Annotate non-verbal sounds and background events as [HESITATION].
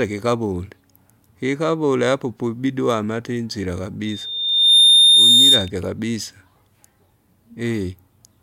kikavule, kikavula apo poibidi uame atainzira kabisa, unyirakya kabisa. [HESITATION]